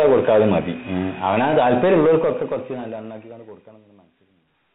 കൊടുക്കാതെ മതി അവനാ താല്പര്യം ഉള്ളവർക്കൊക്കെ കുറച്ച് നല്ല നന്നാക്കിക്കാണ്ട് കൊടുക്കണം എന്നുള്ള മനസ്സിലുണ്ട്